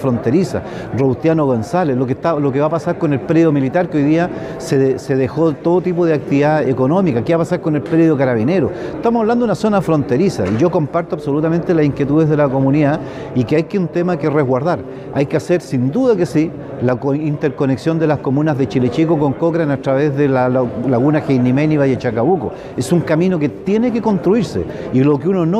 fronteriza, Robustiano González, lo que, está, lo que va a pasar con el predio militar, que hoy día se, se dejó todo tipo de actividad económica, qué va a pasar con el predio carabinero. Estamos hablando de una zona fronteriza y yo comparto absolutamente las inquietudes de la comunidad y que hay que un tema que resguardar. Hay que hacer sin duda que sí la interconexión de las comunas de de chilechico con Cochrane a través de la, laguna Geinimeni y Valle Chacabuco. Es un camino que tiene que construirse y lo que uno no